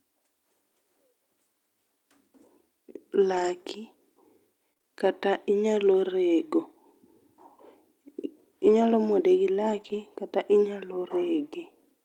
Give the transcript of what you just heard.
laki kata inyalo rego, inyalo muode gi laki kata inyalo rege